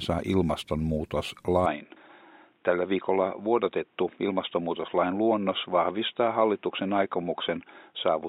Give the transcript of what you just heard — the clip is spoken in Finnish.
ilmastonmuutoslain. Tällä viikolla vuodatettu ilmastonmuutoslain luonnos vahvistaa hallituksen aikomuksen saavuttaa